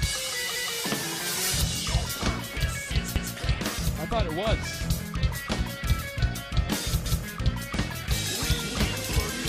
I thought it was.